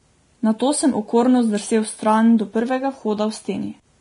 Nato sem okorno zdrsel vstran do prvega vhoda v steni.